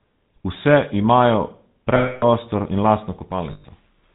Vse imajo predprostor in lastno kopalnico.